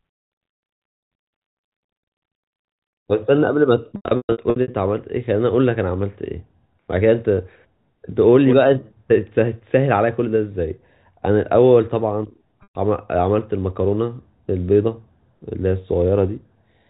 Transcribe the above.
بس استنى قبل ما ت- قبل ما تقول لي انت عملت ايه خليني اقول لك انا عملت ايه بعد كده انت تقول لي قول بقى انت تسهل عليا كل ده ازاي انا الاول طبعا حم- عملت المكرونه البيضه اللي هي الصغيره دي